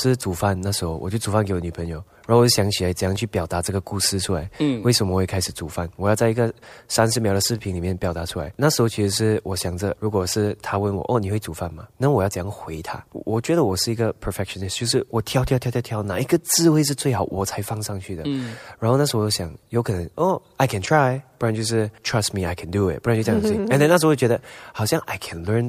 是煮饭，那时候我就煮饭给我女朋友。然后我就想起来怎样去表达这个故事出来。嗯，为什么会开始煮饭？我要在一个三十秒的视频里面表达出来。那时候其实是我想着，如果是他问我哦你会煮饭吗？那我要怎样回他？我觉得我是一个 perfectionist，就是我挑挑挑挑挑哪一个滋味是最好我才放上去的。嗯，然后那时候我就想，有可能哦 I can try，不然就是 Trust me I can do it，不然就这样子。And 那时候我觉得好像 I can learn